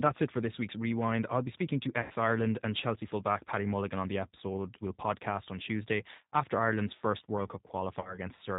that's it for this week's Rewind. I'll be speaking to ex Ireland and Chelsea fullback Paddy Mulligan on the episode we'll podcast on Tuesday after Ireland's first World Cup qualifier against